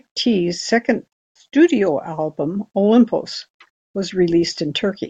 Direc-t's second studio album "Olympos" was released in Turkey.